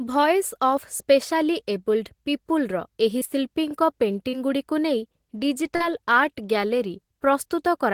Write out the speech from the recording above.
voice of specially abled ପିପୁଲର ଏହି ଶିଳ୍ପୀଙ୍କ ପେଣ୍ଟିଙ୍ଗ୍‌ଗୁଡ଼ିକୁ ଡିଜିଟାଲ୍ ଆର୍ଟ ଗ୍ୟାଲେରି ପ୍ରସ୍ତୁତ